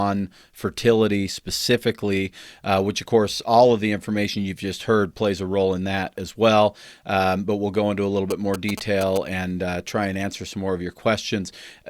on fertility specifically, uh, which, of course, all of the information you've just heard plays a role in that as well. Um, but we'll go into a little bit more detail and uh, try and answer some more of your questions.